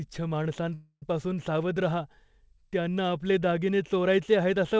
गलिच्छ माणसांपासून सावध राहा. त्यांना आपले दागिने चोरायचे आहेत असं